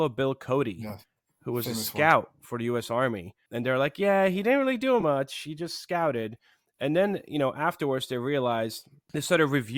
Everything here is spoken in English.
Bill Cody. Yes who was Famous a scout one. for the U.S. Army, and they're like, "Yeah, he didn't really do much. He just scouted." And then, you know, afterwards they realized they started reviewing